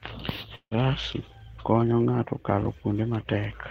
Faras konyo ng'ato kalo kuonde matek.